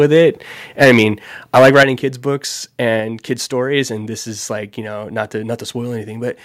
with it. And I mean, I like writing kids books and kids stories and this is like, you know, not to not to spoil anything, but